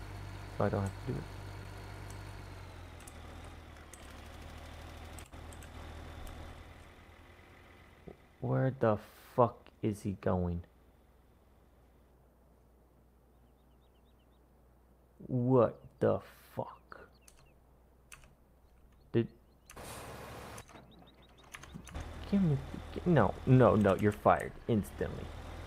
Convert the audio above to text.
So I don't have to do it. Where the fuck is he going? What the fuck? Did... Give me... No, no, no, you're fired. Instantly.